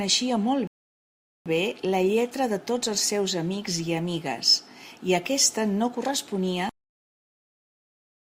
coneixia molt bé la lletra de tots els seus amics i amigues i aquesta no corresponia